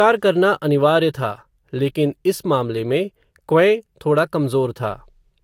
करना अनिवार्य था, लेकिन इस मामले मे, क्वैं, थोडा कमज़ोर था